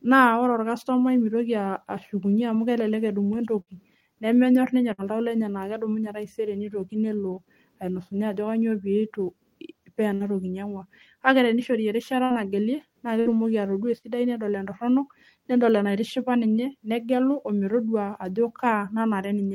naa ore orkastomai naa meitoki ashukunye amuu kelelek edumu entoki nemenyorr inyee toltau lenye naa kedumunye taisere neitoki nelo ainosunye ajo kanyioo piitu pee ena toki einyang'ua kaa teneishori erishata nagelia naa ketumoki atoduaa esidai nedol entorronok nedol enaitishipa ninye negelu ometodua ajoo kaa nanare ninye